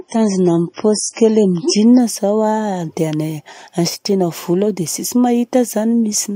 tanjogna amin'ny poche kely amin'ny jean izao a dia agnasitrihana vola ao dia tsisy mahita zany mintsiny.